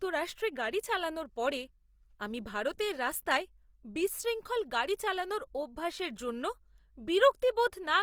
যুক্তরাষ্ট্রে গাড়ি চালানোর পরে, আমি ভারতের রাস্তায় বিশৃঙ্খল গাড়ি চালানোর অভ্যাসের জন্য বিরক্তি বোধ না